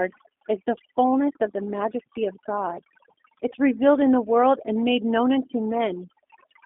is the fullness of the majesty of God. It's revealed in the world and made known unto men.